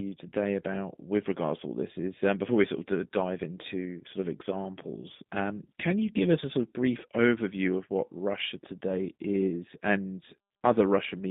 you today about with regards to all this is um, before we sort of dive into sort of examples, um, can you give us a sort of brief overview of what Russia Today is and other Russian